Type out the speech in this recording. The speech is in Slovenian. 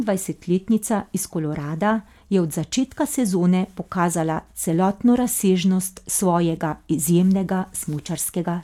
Dvaindvajsetletnica iz Kolorada je od začetka sezone pokazala celotno razsežnost svojega izjemnega smučarskega